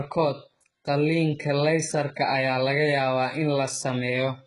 qaarkood, qaliinka laysarka ayaa laga yaabaa in la sameeyo.